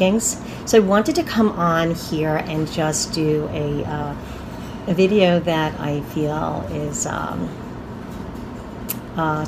makings. So I wanted to come on here and just do a, a video that I feel is. Um, uh,